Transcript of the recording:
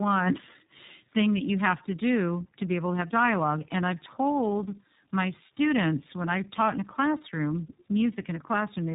one thing that you have to do to be able to have dialogue. And I've told my students when I taught in a classroom, music in a classroom, they